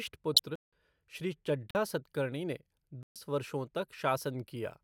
वशिष्ठपुत्र श्री चड्ढा सतकर्णी ने दस वर्षों तक शासन किया।